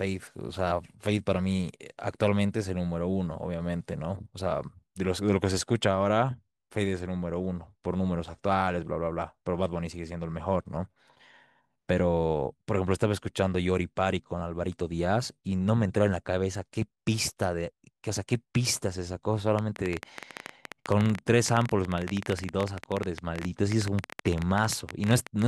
Faith, o sea, Faith para mí eh, actualmente es el número uno, obviamente, ¿no? O sea, de, los, de lo que se escucha ahora, Faith es el número uno, por números actuales, bla, bla, bla, pero Bad Bunny sigue siendo el mejor, ¿no? Pero, por ejemplo, estaba escuchando Yori Pari con Alvarito Díaz y no me entraba en la cabeza qué pista de, que, o sea, qué pista se sacó solamente de- con tres samples malditos y dos acordes malditos y es un temazo. Y no es, no